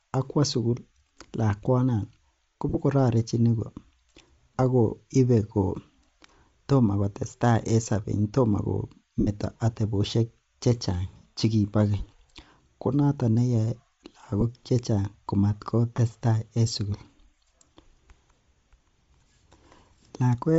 akwo sugul lakwanon kobokororechin iko akoibe ko kotomokotestai en sobet tomo kometo atebosiek chechang chekibo keny, konoton neyoe lagok chechang komakotestaa en sugul, lakwet